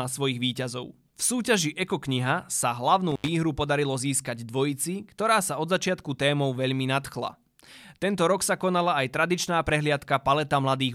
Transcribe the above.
svojich výťazov. V súťaži Ekokniha sa hlavnú výhru podarilo získať dvojici, ktorá sa od začiatku témou veľmi nadchla. Tento rok sa konala aj tradičná prehliadka paleta mladých